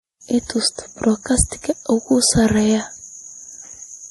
i tus podcast-ka ugu sarreeya